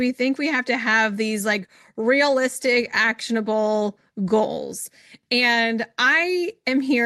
we think we have to have these like realistic, actionable goals. And I am